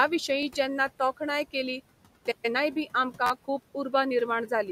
विशयी जेन्ना तोखणाय केली तेन्नाय बी आमकां खूब उर्बा निर्माण जाली.